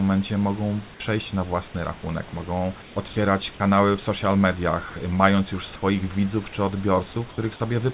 momencie mogą przejść na własny rachunek, mogą otwierać kanały w social mediach, e, mając już swoich widzów czy odbiorców, których sobie